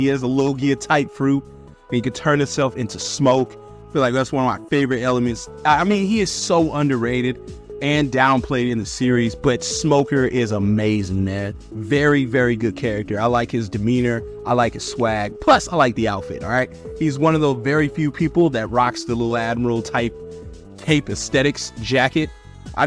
has a Logia type fruit, and he can turn himself into smoke. I feel like that's one of my favorite elements. I mean, he is so underrated and downplayed in the series, but Smoker is amazing, man. Very, very good character. I like his demeanor. I like his swag. Plus, I like the outfit, all right? He's one of the very few people that rocks the little Admiral type cape aesthetics jacket. i